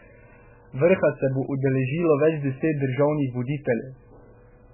Vrha se bo udeležilo več deset državnih voditeljev.